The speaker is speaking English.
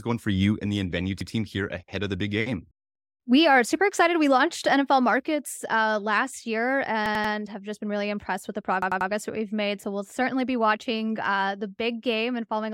going for you and the nVenue team here ahead of the big game? We are super excited. We launched NFL Markets uh, last year and have just been really impressed with the progress that we've made. So we'll certainly be watching uh, the big game and following